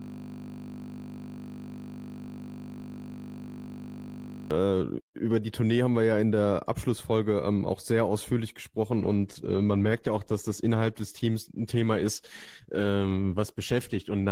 meine, äh, über die Tournee haben wir ja in der Abschlussfolge ähm, auch sehr ausführlich gesprochen und äh, man merkt ja auch, dass das innerhalb des Teams ein Thema ist, ähm, was beschäftigt. Und eine